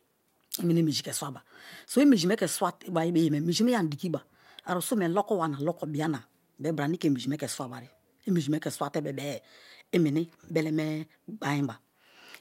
swaba, so i minji me ke swabai ye me minji me i̱ ani di̱ki̱ba arusun me loko-ba na lokobia na bra ane i̱ ke minjime ke swawa riye i minji me ke swate bebe-e i meni beleme gbainba,